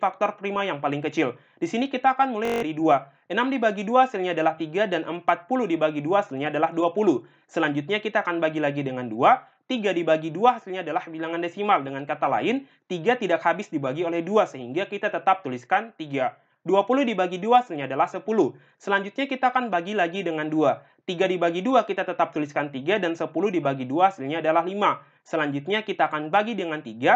faktor prima yang paling kecil. Di sini kita akan mulai dari 2. 6 dibagi 2 hasilnya adalah 3 dan 40 dibagi 2 hasilnya adalah 20. Selanjutnya kita akan bagi lagi dengan 2. 3 dibagi 2 hasilnya adalah bilangan desimal. Dengan kata lain, 3 tidak habis dibagi oleh 2 sehingga kita tetap tuliskan 3. 20 dibagi 2 hasilnya adalah 10. Selanjutnya kita akan bagi lagi dengan 2. 3 dibagi 2 kita tetap tuliskan 3 dan 10 dibagi 2 hasilnya adalah 5. Selanjutnya kita akan bagi dengan 3.